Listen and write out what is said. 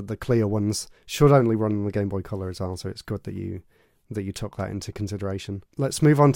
the clear ones should only run on the Game Boy Color as well. So it's good that you that you took that into consideration. Let's move on